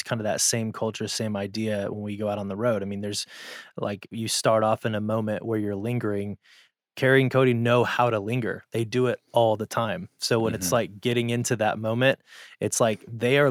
kind of that same culture same idea when we go out on the road i mean there's like you start off in a moment where you're lingering kari and cody know how to linger they do it all the time so when mm-hmm. it's like getting into that moment it's like they are